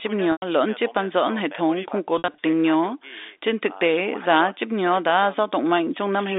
chip nhỏ lẫn chip bán dẫn hệ thống không có đặc tính nhỏ. Trên thực tế, giá chip nhỏ đã dao động mạnh trong năm